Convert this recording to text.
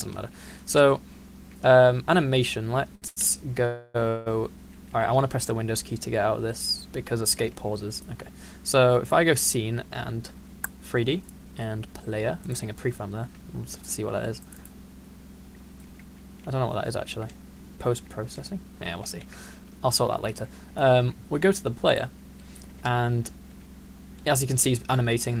doesn't matter. So um, animation, let's go. All right, I want to press the Windows key to get out of this because escape pauses. Okay, so if I go scene and 3D and player, I'm missing a prefab there. Let's see what that is. I don't know what that is actually. Post processing? Yeah, we'll see. I'll sort that later. Um, we go to the player, and as you can see, animating